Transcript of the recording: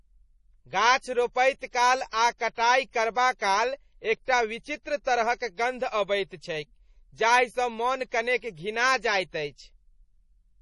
गाछ रोपैत काल आ कटाई करबाकाल एकटा विचित्र तरहक गन्ध अबैत छैक जाहिसँ मन कनेक घिना जाइत अछि।